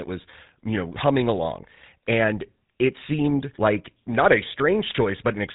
It was, you know, humming along. And it seemed like not a strange choice, but an